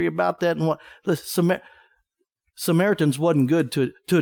about that and what the Samar- Samaritans wasn't good to, to a